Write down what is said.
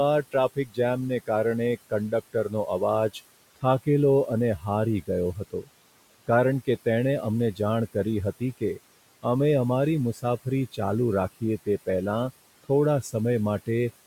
બહાર ટ્રાફિક જામને કારણે કંડકટરનો અવાજ થાકેલો અને હારી ગયો હતો કારણ કે તેણે અમને જાણ કરી હતી કે અમે અમારી મુસાફરી ચાલુ રાખીએ તે પહેલાં થોડા સમય માટે